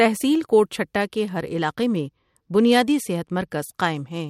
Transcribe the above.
تحصیل کوٹ چهٹہ کے ہر علاقے میں بنیادی صحت مرکز قائم ہیں ۔